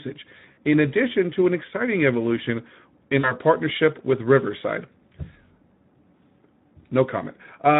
in addition to an exciting evolution in partnership with Riverside. No comment. Uh,